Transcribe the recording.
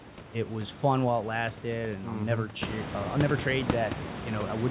it was fun while it lasted, and mm-hmm. I'll never mm-hmm. cheer, uh, I'll never trade that. You know, I wouldn't